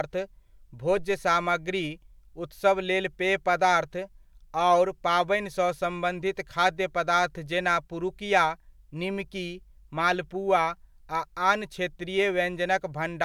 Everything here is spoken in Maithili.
भोज्य सामग्री, उत्सवक लेल पेय पदार्थ आओर पाबनिसँ सम्बन्धित खाद्य पदार्थ जेना पुरुकिया, निमकी, मालपुआ आ आन क्षेत्रीय व्यञ्जनक